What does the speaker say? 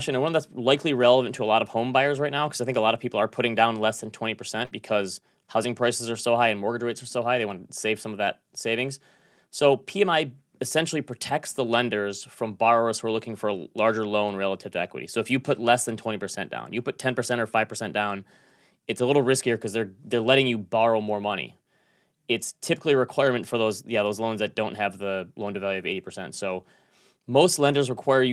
and one that's likely relevant to a lot of home buyers right now because I think a lot of people are putting down less than twenty percent because housing prices are so high and mortgage rates are so high. They want to save some of that savings. So PMI essentially protects the lenders from borrowers who are looking for a larger loan relative to equity. So if you put less than 20% down, you put 10% or 5% down, it's a little riskier because they're they're letting you borrow more money. It's typically a requirement for those yeah, those loans that don't have the loan to value of 80%. So most lenders require you